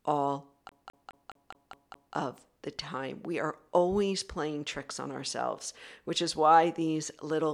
all of the time. We are always playing tricks on ourselves, which is why these little